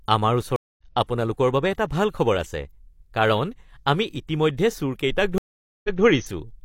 আমাৰ ওচৰত আপোনালোকৰ বাবে এটা ভাল খবৰ আছে কাৰণ আমি ইতিমধ্যে চোৰকেইটাক ধৰিছোঁ। (পুলিচ)